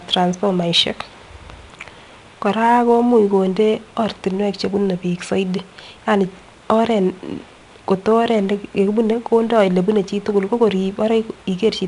transfomait en Maisha koraa komuch konde oratinwek chebune bik Saidi Yani oret to oret nekibune konda yelebune chitugul koibare Iger Chito